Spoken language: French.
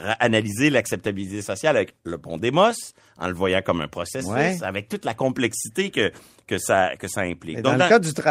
analyser l'acceptabilité sociale avec le bon d'Émos, en le voyant comme un processus, avec toute la complexité que, que, ça, que ça implique. dans le cas du